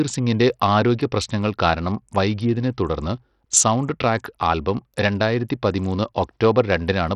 സിങ്ങിന്റെ ആരോഗ്യപ്രശ്നങ്ങൾ കാരണം വൈകിയതിനെത്തുടർന്ന് സൗണ്ട് ട്രാക്ക് ആൽബം രണ്ടായിരത്തി പതിമൂന്ന് ഒക്ടോബർ രണ്ടിനാണ്